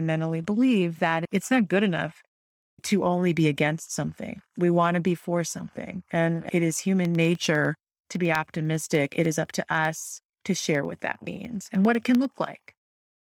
fundamentally believe that it's not good enough to only be against something. We want to be for something. And it is human nature to be optimistic. It is up to us to share what that means and what it can look like.